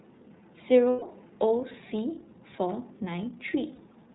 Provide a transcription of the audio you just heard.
Zero O C four nine three